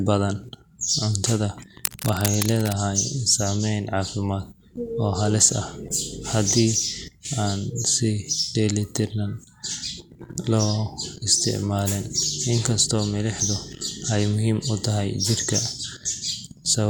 badan cuntada waxay leedahay saameyn caafimaad oo halis ah haddii aan si dheellitiran loo isticmaalin. Inkastoo milixdu ay muhiim u tahay jidhka